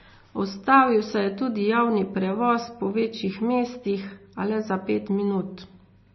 Ustavil se je tudi javni prevoz po večjih mestih, a le za pet minut.